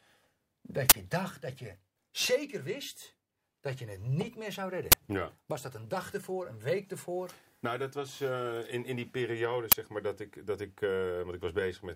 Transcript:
dat je dacht dat je zeker wist dat je het niet meer zou redden. Ja. Was dat een dag ervoor, een week ervoor? Nou, dat was eh, in, in die periode, zeg maar, dat ik, dat ik uh, want ik was bezig met,